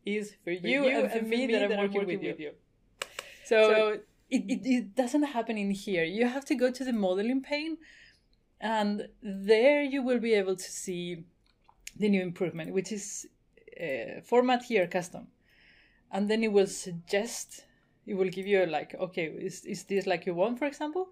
is for you and for me that I'm working with you. So it, it doesn't happen in here. You have to go to the modeling pane and there you will be able to see the new improvement, which is uh, format here custom and then it will suggest it will give you like okay is, is this like you want for example